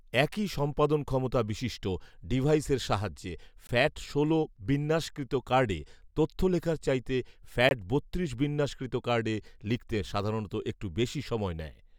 একই সম্পাদন ক্ষমতা বিশিষ্ট ডিভাইসের সাহায্যে "ফ্যাট ষোল" বিন্যাসকৃত কার্ডে তথ্য লেখার চাইতে "ফ্যাট বত্রিশ" বিন্যাসকৃত কার্ডে লিখতে সাধারণত একটু বেশি সময় নেয়